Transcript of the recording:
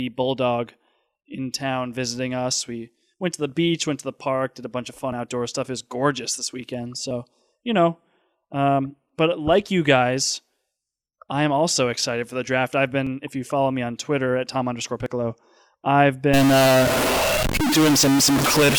bulldog in town visiting us. We went to the beach, went to the park, did a bunch of fun outdoor stuff. It was gorgeous this weekend. So, you know, um, but like you guys, I am also excited for the draft. I've been, if you follow me on Twitter at Tom underscore Piccolo, I've been uh, doing some some clips,